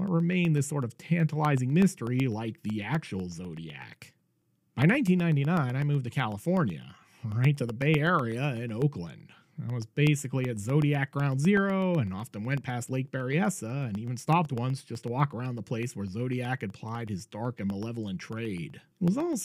it remained this sort of tantalizing mystery like the actual Zodiac. By 1999, I moved to California, right to the Bay Area in Oakland. I was basically at Zodiac Ground Zero and often went past Lake Berryessa and even stopped once just to walk around the place where Zodiac had plied his dark and malevolent trade. It was also